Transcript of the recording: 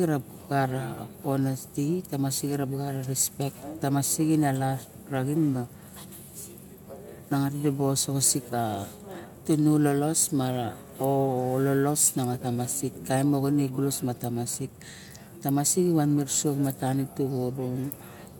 erabara honesti tamasik eraba respek tamasik ene lap taxin nangadi raba osoxosik nang a la timu lolos ma alolos a tamasik kaim a ogulos ma tamasik, tamasik i vanisuo tan matuo xorong